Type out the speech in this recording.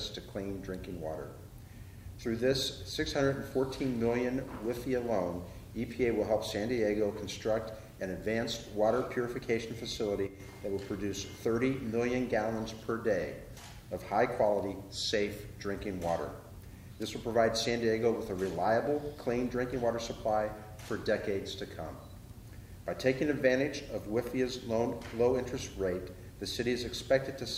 to clean drinking water. Through this 614 million million WIFIA loan, EPA will help San Diego construct an advanced water purification facility that will produce 30 million gallons per day of high quality, safe drinking water. This will provide San Diego with a reliable, clean drinking water supply for decades to come. By taking advantage of WIFIA's loan, low interest rate, the city is expected to